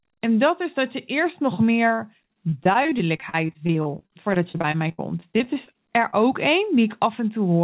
En dat is dat je eerst nog meer duidelijkheid wil voordat je bij mij komt. Dit is er ook één die ik af en toe